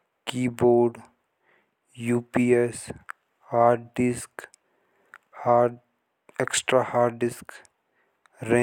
keyboard, UPS, hard disk, extra hard disk, RAM,